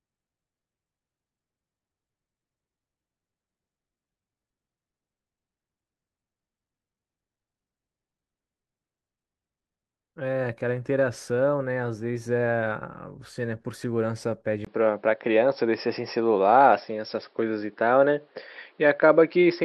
É, aquela interação, né? Às vezes é, você, né, por segurança pede para para criança descer sem celular, assim, essas coisas e tal, né? E acaba que